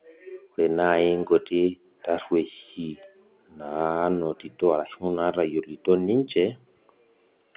ore nai nkutik natayiolito ninche